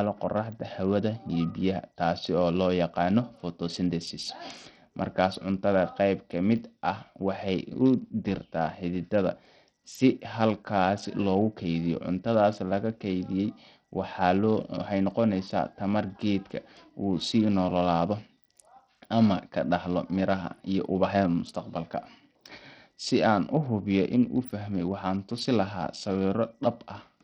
qoraxda, hawada, iyo biyaha – taas oo loo yaqaan photosynthesis – markaasna cuntaas qayb ka mid ah waxay u dirtay xididdada si halkaas loogu keydiyo. Cuntadaas la kaydiyay waxay u noqonaysaa tamar geedka u sii noolaado, ama ka dhaxlo miraha iyo ubaxa mustaqbalka. Si aan u hubiyo in uu fahmay, waxaan ku tusin lahaa sawirro ama dhab ah